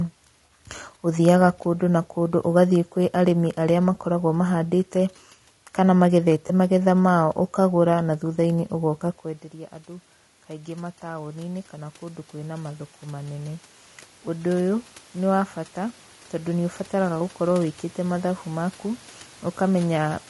ũthiaga kũndũ na kũndũ, ũgathiĩ kwĩ arĩmi arĩa makoragwo mahandĩte, kana magethete magetha mao, ũkagũra na thutha-inĩ ũgoka kwenderia andũ, kaingĩ mataũni-inĩ, kana kũndũ kwĩna mathoko manene. Ũndu ũyũ nĩ wabata, tondũ nĩ ũbataraga gũkorwo wĩkĩte mathabu maku, ũkamenya